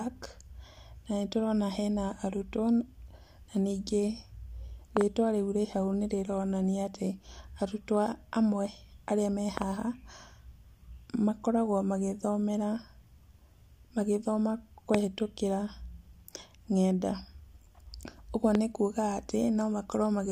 na nĩtũrona hena arutwo na rĩtwa rĩu rĩ hau nĩ rĩronania atĩ arutwo amwe arĩa me haha, makoragwo magĩthomera, magĩthoma kũhĩtũkĩra ng'enda. Ũguo nĩ kuuga atĩ no makorwo